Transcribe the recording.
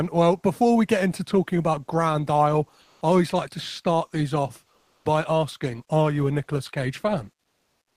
Well, before we get into talking about Grand Isle, I always like to start these off by asking, are you a Nicolas Cage fan?